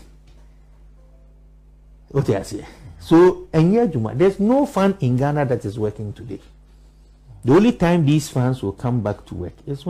What do you say? So, and there's no fund in Ghana that is working today. The only time these funds will come back to work is